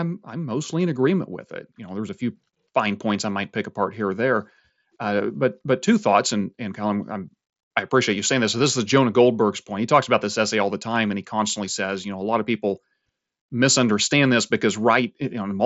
I'm I'm mostly in agreement with it. You know, there's a few fine points I might pick apart here or there, uh, but but two thoughts, and and Colin, I'm I appreciate you saying this. So this is Jonah Goldberg's point. He talks about this essay all the time, and he constantly says, you know, a lot of people misunderstand this because right on you know,